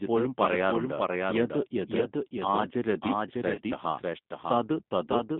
രാജ്യത്ത് പലപ്പോഴും പറയാറുണ്ട് യത് യത് ആചരതി ശ്രേഷ്ഠഃ, തത് തത്